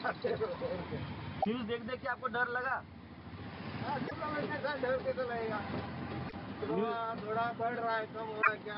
तो- देख देख के आपको डर लगा हाँ मतलब ऐसा डर कैसे तो लगेगा थोड़ा बढ़ रहा है कम हो है क्या